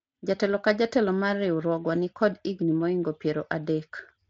jatelo ka jatelo mar riwruogwa nikod higni moingo piero adek